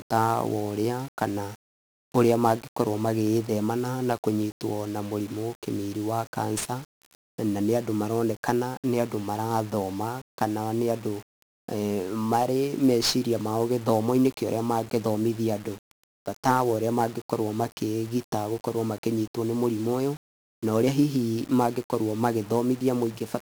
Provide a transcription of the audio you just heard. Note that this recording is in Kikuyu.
bata worĩa, kana ũrĩa mangĩkorwo magĩgĩthemana na kũnyitwo na mũrimũ kĩmiri wa kanica, na nĩ andũ maronekana nĩ andũ marathoma, kana nĩandũ eeh marĩ meciria mao marĩ gĩthomo-inĩ kĩorĩa mangĩthomithia andũ, bata wa ũria mangĩkorwo makĩgita gũkorwo makĩnyitwo nĩ mũrimũ ũyũ, noria hihi mangĩkorwo magĩthomithia mũingĩ bata